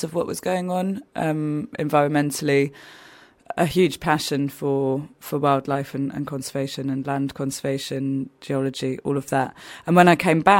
of what was going on um, environmentally, a huge passion for for wildlife and, and, conservation and land conservation, geology, all of that. And when I came